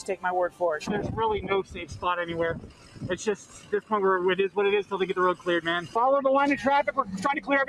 take my word for it. There's really no safe spot anywhere. It's just, this point, where it is what it is until they get the road cleared, man. Follow the line of traffic. We're trying to clear